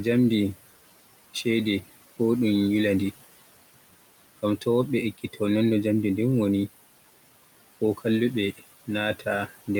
jamdi ceede ko dun yulaata ndi, ngam to wobbe ekkito nonno jamdi din woni to kallube naata nder